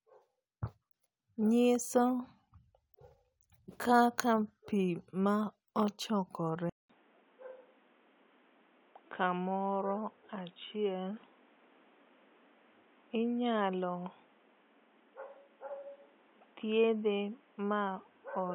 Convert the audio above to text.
nyiso kaka pi ma ochokore kamoro achiel inyalo thiedhe ma